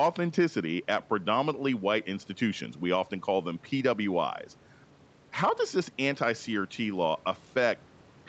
Authenticity at Predominantly White Institutions. We often call them PWIs. How does this anti CRT law affect